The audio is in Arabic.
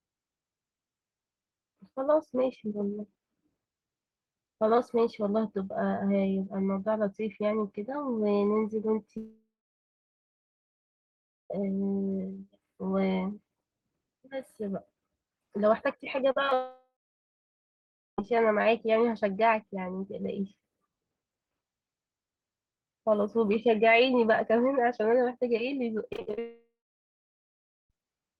خلاص ماشي والله خلاص ماشي والله تبقى هيبقى الموضوع لطيف يعني وكده وننزل وانتي آه، وبس بقى لو احتجتي حاجة بقى ماشي انا معاكي يعني هشجعك يعني متقلقيش خلاص وبيشجعيني بقى كمان عشان انا محتاجه ايه اللي يزق اللي